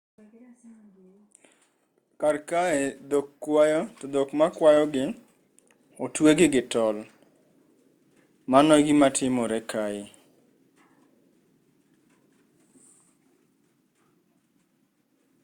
Kar kae, dhok kwayo to dhok makwayogi otuegi gitol. Mano e gima timore kae.